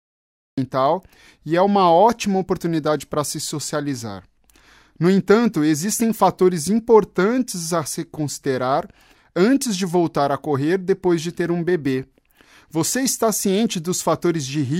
mental e é uma ótima oportunidade para se socializar. No entanto, existem fatores importantes a se considerar antes de voltar a correr depois de ter um bebê. Você está ciente dos fatores de